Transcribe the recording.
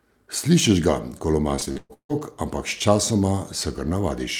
Slišiš ga, ko lomasti naokrog, ampak sčasoma se kar navadiš.